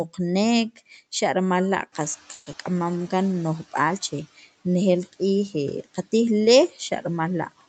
muqnek xa' rimal la', qast qak'amam kaan no'jb'al che nejeel q'iij qatij leej xa' rima la'